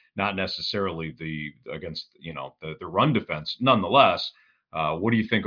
not necessarily the against you know the the run defense. Nonetheless, uh, what do you think